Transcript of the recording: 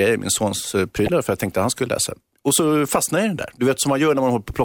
grejer, min sons eh, prylar, för jag tänkte att han skulle läsa. Och så fastnade jag i den där. Du vet som man gör när man håller på att